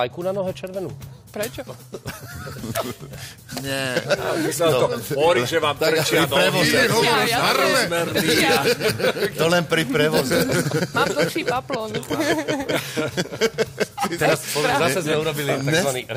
vlajku na nohe červenú? Prečo? Nie. Hovorí, že vám trčia prevoze. To len pri prevoze. Mám dlhší paplón. Teraz zase sme urobili tzv.